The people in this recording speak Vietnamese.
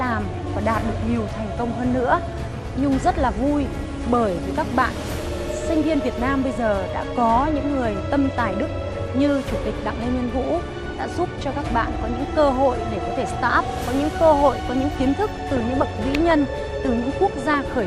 làm và đạt được nhiều thành công hơn nữa. Nhung rất là vui bởi vì các bạn sinh viên Việt Nam bây giờ đã có những người tâm tài đức như Chủ tịch Đặng Lê Nguyên Vũ đã giúp cho các bạn có những cơ hội để có thể start up, có những cơ hội, có những kiến thức từ những bậc vĩ nhân, từ những quốc gia khởi